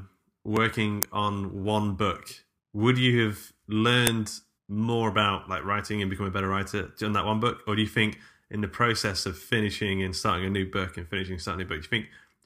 working on one book, would you have learned more about like writing and becoming a better writer on that one book, or do you think in the process of finishing and starting a new book and finishing starting a new book, do you think do